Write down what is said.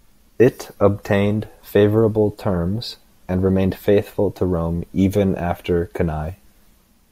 It obtained favourable terms, and remained faithful to Rome even after Cannae.